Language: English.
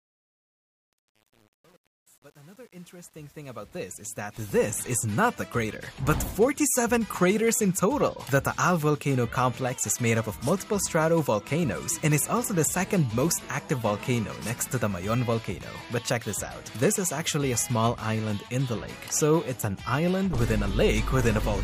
popular tourist destination in the Philippines. But another interesting thing about this is that this is not the crater, but 47 craters in total. The Taal volcano complex is made up of multiple stratovolcanoes and is also the second most active volcano next to the Mayon volcano. But check this out. This is actually a small island in the lake. So it's an island within a lake within a volcano